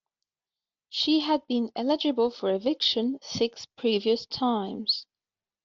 She had been eligible for eviction six previous times.